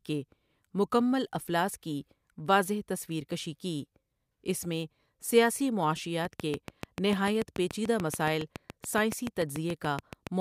کے مکمل افلاس کی واضع تصویر کشی کی اس میں سیا سی معاشیات کے نہایت پیچیدہ مسائل سائنسی تجزیے کاموضوع